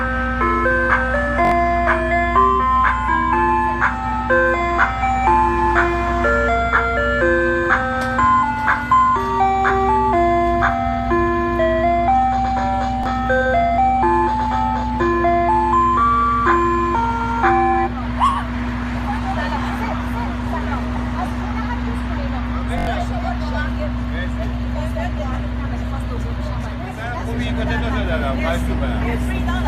Three dollar. Can you